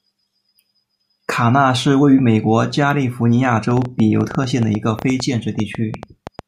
卡纳是位于美国加利福尼亚州比尤特县的一个非建制地区。